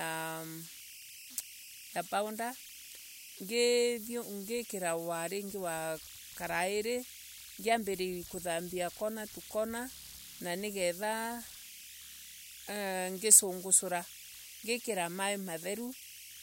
ya powder. Ngikiro waringi karairi naithambia kona to kona na nigetha ngisungwora ngikira